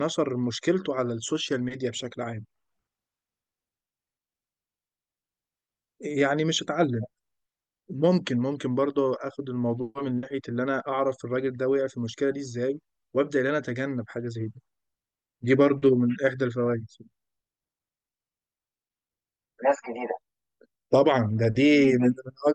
نشر مشكلته على السوشيال ميديا بشكل عام يعني مش اتعلم ممكن ممكن برضه اخد الموضوع من ناحيه اللي انا اعرف الراجل ده وقع في المشكله دي ازاي وابدا ان انا اتجنب حاجه زي دي دي برضه من احدى الفوائد طبعا ده دي من من